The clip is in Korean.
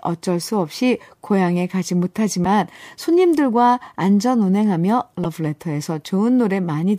어쩔 수 없이 고향에 가지 못하지만 손님들과 안전 운행하며 러브레터에서 좋은 노래 많이